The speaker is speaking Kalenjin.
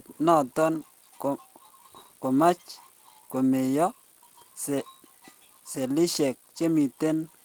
notok komach komeiyo selishek chemite